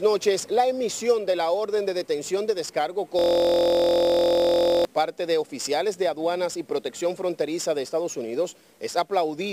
noches. La emisión de la orden de detención de descargo contra parte de oficiales de aduanas y protección fronteriza de Estados Unidos es aplaudida